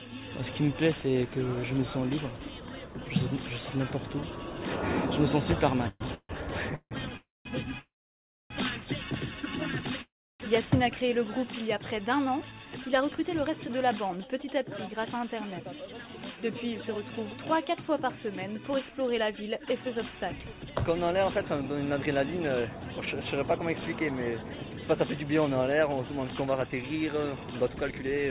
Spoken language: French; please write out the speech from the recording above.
Ce qui me plaît, c'est que je me sens libre. Je, je suis n'importe où. Je me sens super mal. Yacine a créé le groupe il y a près d'un an il a recruté le reste de la bande petit à petit grâce à Internet. Depuis, il se retrouve 3-4 fois par semaine pour explorer la ville et ses obstacles. Quand on est en l'air, en fait, ça me donne une adrénaline. Euh, je ne sais pas comment expliquer, mais ça fait du bien. On est en l'air, on se demande quand on va atterrir, on doit tout calculer,